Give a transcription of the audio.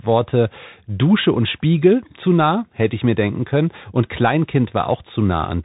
Worte Dusche und Spiegel zu nah, hätte ich mir denken können. Und Kleinkind war auch zu nah an